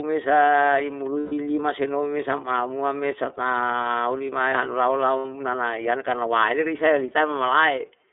mesa imului lima se nome sam amuwa me sata ulimae hanu lau launana iyan karna waele risae li tam molae.